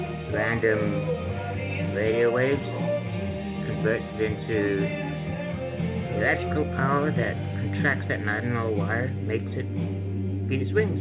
random radio waves, converts it into electrical power that contracts that nitinol wire, makes it Beat his wings.